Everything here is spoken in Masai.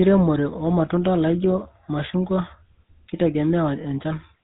enkiremore omatunda laijo mashungua keitegemea enchan.